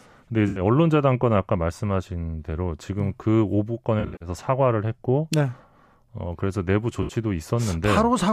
근데 이제 언론재단건 아까 말씀하신 대로 지금 그 오보건에 대해서 사과를 했고 네. 어 그래서 내부 조치도 있었는데 바로